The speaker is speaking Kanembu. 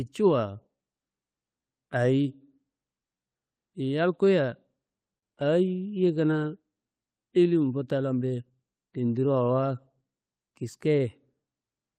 kiciwa ayi? Yal kuya ayiye kinaa ilimfuttalambe tediro awo kiske,